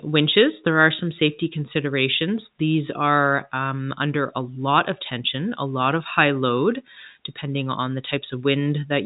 winches, there are some safety considerations. These are um, under a lot of tension, a lot of high load, depending on the types of wind that